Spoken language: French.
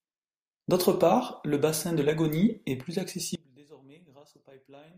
D'autre part, le bassin de Lagoni est plus accessible désormais grâce au pipeline